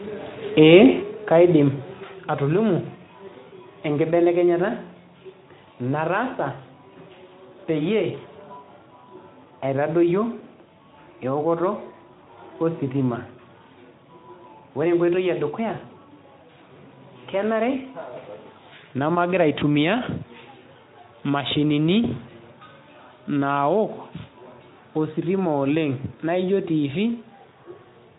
Ee kadim atolimu enkibelekenyata naraasa peyie aitadoyuo ewokoto ositima, Kore nkotei edukuya kenare namagira atumia mashinini nawook ositima oleng naijo tv,